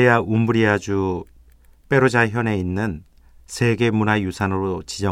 움브리아주 페루자 현에 있는 세계문화유산으로